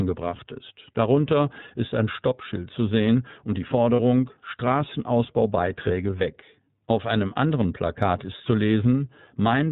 angebracht ist. Darunter ist ein Stoppschild zu sehen und die Forderung Straßenausbaubeiträge weg. Auf einem anderen Plakat ist zu lesen Mein